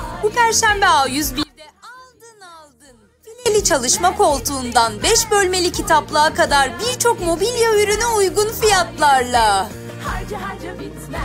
Bu perşembe A101'de aldın aldın. Fileli çalışma koltuğundan 5 bölmeli kitaplığa kadar birçok mobilya ürüne uygun fiyatlarla. Harca harca bitmez.